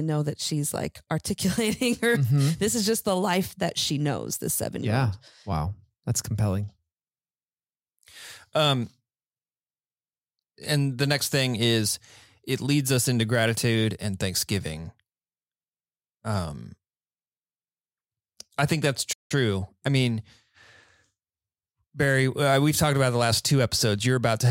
know that she's like articulating her. Mm-hmm. This is just the life that she knows, this seven year old. Yeah. Wow. That's compelling. Um, and the next thing is it leads us into gratitude and thanksgiving. Um, I think that's true. I mean, Barry, uh, we've talked about the last two episodes. You're about to